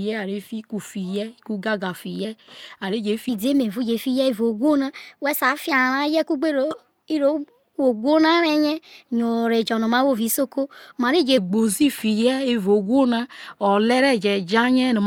are fi oku fiye iku gaga fi ye a je fi idemevu je fiye evao ogwo nai we sa fi are ye kugbe ro iro ku ogwo na reye. Yo ore jo no ma wo evao isoko, mare je gbe ozi fiye evao ogwo na ole re je ja ye no